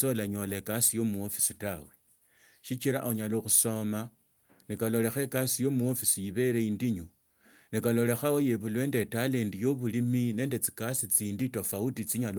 oranyala ekasi ya mwofisi tawe sichira onyala khusoma ne kanyolekhe ekasi ya muofisi ibere indinyu nekalolekha yaebulwa na talenti ya bulimi nende tsikasi tsindi toauti tsinyala